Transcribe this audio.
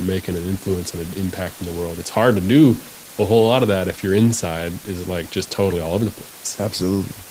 making an influence and an impact in the world it's hard to do a whole lot of that if your inside is like just totally all over the place absolutely